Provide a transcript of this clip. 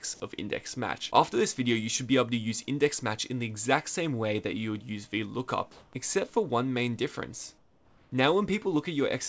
of index match. After this video, you should be able to use index match in the exact same way that you would use VLOOKUP, except for one main difference. Now when people look at your Excel